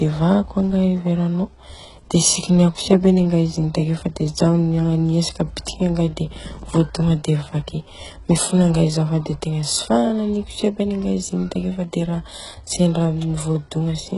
dia vakiko angay i veranô. De tsy kiniako si any angay izy in takeo fa de zaho nihetsika bitika in angay de vôdogna de vaky. Mifona angay zaho fa de tegna tsy fananiko si aby any angay izy in takeo fa vôdogna si.